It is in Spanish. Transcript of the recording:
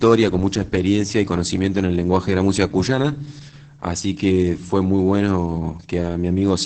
con mucha experiencia y conocimiento en el lenguaje de la música cuyana. Así que fue muy bueno que a mi amigo